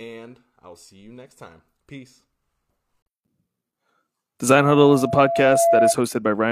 and I'll see you next time. Peace. Design Huddle is a podcast that is hosted by Ryan